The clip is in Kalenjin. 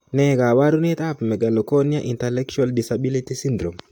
Ne kaabarunetap Megalocornea intellectual disability syndrome?